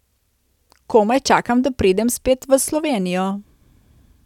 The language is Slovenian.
Komaj čakam, da pridem spet v Slovenijo.